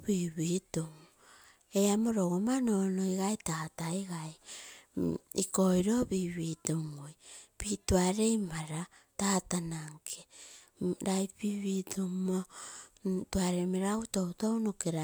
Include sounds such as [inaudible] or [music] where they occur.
pipitum. Eee amo rogoa nonoigai tatai gai. [hesitation] Iko oiro pipitungui pituarei mara tata nkee lai [hesitation] pipitumo tuare meragu toitou noke